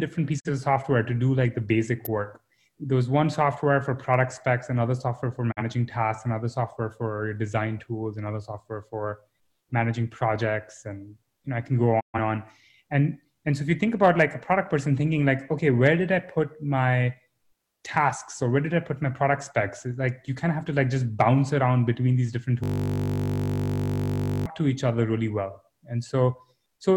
different pieces of software to do like the basic work there was one software for product specs another software for managing tasks another software for design tools another software for managing projects and you know i can go on on and and so if you think about like a product person thinking like okay where did i put my tasks or where did i put my product specs it's like you kind of have to like just bounce around between these different to each other really well and so so